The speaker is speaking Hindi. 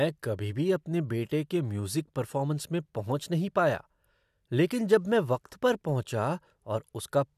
कभी भी अपने बेटे के म्यूज़िक परफ़ॉर्मेस में पहुँच नहीं पाया लेकिन जब मैं वक्त पर पहुँचा और उसका